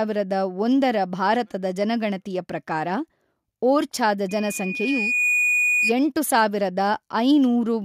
ಸಾವಿರದ ಒಂದರ ಭಾರತದ ಜನಗಣತಿಯ ಪ್ರಕಾರ, ಓರ್ಛಾದ ಜನಸಂಖ್ಯೆಯು ಎಂಟು ಸಾವಿರದ ಐನೂರ